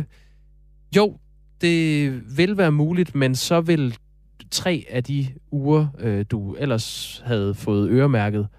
jo, det vil være muligt, men så vil tre af de uger, øh, du ellers havde fået øremærket,